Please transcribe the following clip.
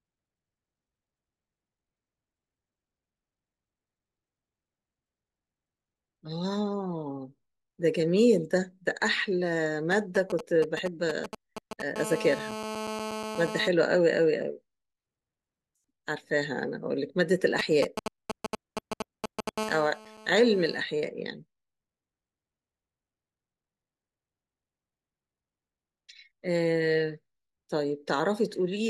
اه ده جميل ده ده احلى مادة كنت بحب أ- اذاكرها مادة حلوة قوي قوي قوي عارفاها انا هقول لك مادة الاحياء او علم الاحياء يعني آه، طيب تعرفي تقولي